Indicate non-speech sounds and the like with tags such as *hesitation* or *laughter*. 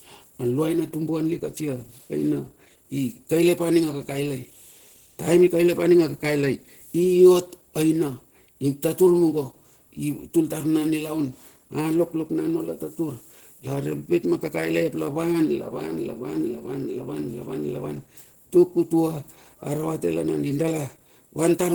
aluaina tumbuan lik atia aina i kaile pa nine a kakailai taem pa ninga kakailai, iot aina i tatur mungo i tul tar anuna nilaun aloklok na anua latur la ripit makakailai ap lavan *hesitation* lavan tuk utua aravate